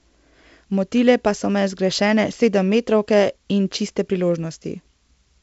Motile pa so me zgrešene sedemmetrovke in čiste priložnosti.